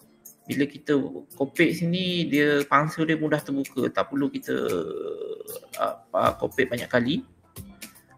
bila kita kopek sini dia pangsa dia mudah terbuka tak perlu kita apa uh, banyak kali